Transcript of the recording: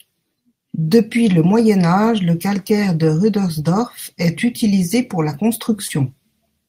Depuis le Moyen Âge, le calcaire de Rüdersdorf est utilisé pour la construction.